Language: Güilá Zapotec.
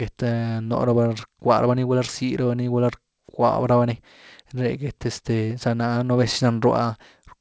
gét nuu raba rckwa raba ni gula rzy’ raba ni gula rkwaby rabá ni, ree gét este za náh nú vez xnan róah